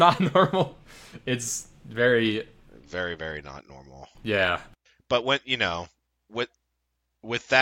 not normal. It's very, very, very not normal. Yeah. But when you know, with with